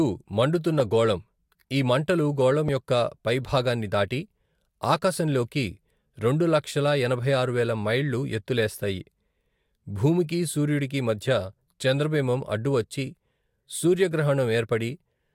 మండుతున్న గోళం ఈ మంటలు గోళం యొక్క పైభాగాన్ని దాటి ఆకాశంలోకి రెండు లక్షల ఎనభైఆరువేల మైళ్ళ ఎత్తులేస్తాయి భూమికీ సూర్యుడికీ మద్య చంద్రబింబం అడ్డు వచ్చి సూర్యగ్రహణం ఏర్పడి